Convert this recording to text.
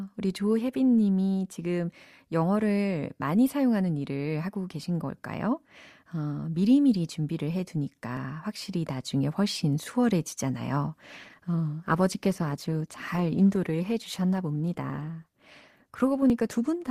우리 조혜빈 님이 지금 영어를 많이 사용하는 일을 하고 계신 걸까요? 어, 미리미리 준비를 해두니까 확실히 나중에 훨씬 수월해지잖아요. 어, 아버지께서 아주 잘 인도를 해주셨나 봅니다. 그러고 보니까 두 분